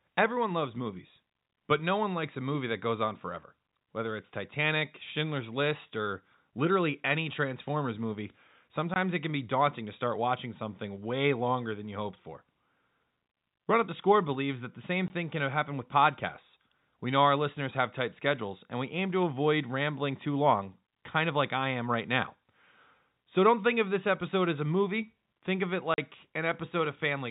Everyone loves movies, but no one likes a movie that goes on forever. Whether it's Titanic, Schindler's List, or literally any Transformers movie, sometimes it can be daunting to start watching something way longer than you hoped for. Run Up the Score believes that the same thing can happen with podcasts. We know our listeners have tight schedules, and we aim to avoid rambling too long, kind of like I am right now. So don't think of this episode as a movie. Think of it like an episode of Family